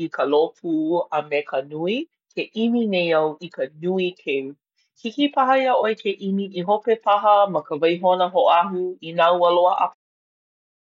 ka lōpū, a me ka nui. Ke ʻimi nei i ka nui keu. Hiki papa iā ʻoe ke ʻimi i hope paha, ma ka waihona hoʻāhu, inā ua loaʻa paha kēlā nui?